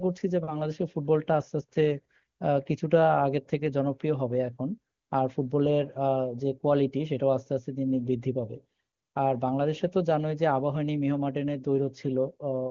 করছি যে বাংলাদেশের ফুটবলটা আস্তে আস্তে আহ, কিছুটা আগের থেকে জনপ্রিয় হবে এখন আর ফুটবলের আহ, যে কোয়ালিটি সেটাও আস্তে আস্তে দিন দিন বৃদ্ধি পাবে আর বাংলাদেশে তো জানোই যে আবাহনী মোহামেডানের দ্বৈরথ ছিল আহ,